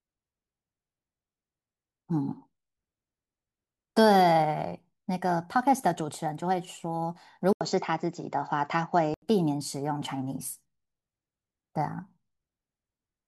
嗯，对。那个 podcast 的主持人就会说，如果是他自己的话，他会避免使用 Chinese。对啊。